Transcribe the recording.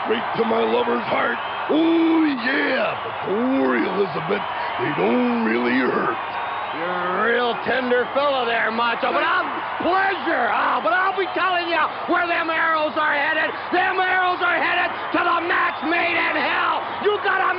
straight to my lover's heart. Oh, yeah, but poor Elizabeth, they don't really hurt. You're a real tender fellow there, Macho, but I'm pleasure. Ah, but I'll be telling you where them arrows are headed. Them arrows are headed to the match made in hell. You got a